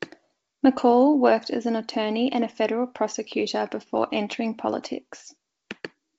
McCaul worked as an attorney and a federal prosecutor before entering politics.